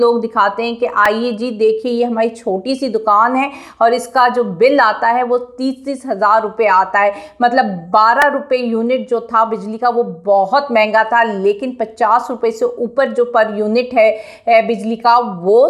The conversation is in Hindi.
लोग दिखाते हैं कि आइए जी देखिए ये हमारी छोटी सी दुकान है और इसका जो बिल आता है वो तीस तीस हज़ार रुपये आता है मतलब बारह रुपये यूनिट जो था बिजली का वो बहुत महंगा था लेकिन पचास रुपये से ऊपर जो पर यूनिट है बिजली का buscar